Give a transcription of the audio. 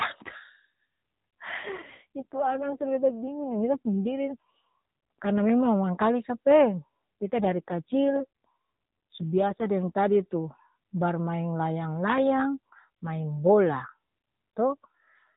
senjata itu akang suda beta bingung deng beta pung diri ni, karna memang mangkali ka'apa ee? Beta dari kacil, su biasa deng tadi tu, barmaeng layang-layang, maeng bola, to